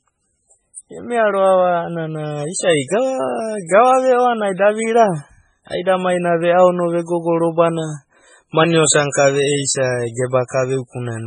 imia ro'ava a'anana isa'i da gava ve'o a'anai da vira. Aidamai nano ve'ao no vegogo robanai maniosa na ka ve'eisa e geba ka veukuna